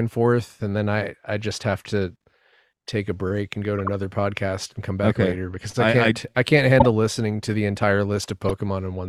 and forth, and then I I just have to take a break and go to another podcast and come back okay. later because I can't I, I... I can't handle listening to the entire list of Pokemon in one